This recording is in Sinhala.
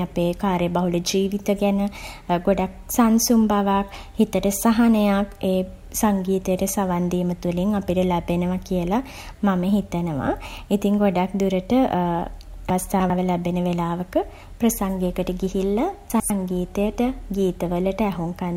අපේ කාර්යබහුල ජීවිත ගැන ගොඩක් සන්සුන් බවක් හිතට සහනයක් ඒ සංගීතයට සවන් දීම තුළින් අපිට ලැබෙනවා කියලා මම හිතනවා. ඉතින් ගොඩක් දුරට අවස්ථාව ලැබෙන වෙලාවක ප්‍රසංගයකට ගිහිල්ලා සංගීතයට ගීත වලට ඇහුම් කන්